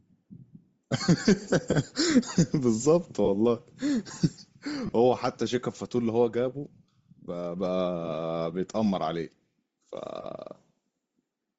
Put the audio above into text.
بالظبط والله هو حتى شيكاب فاتور اللي هو جابه بقى, بقى بيتأمر عليه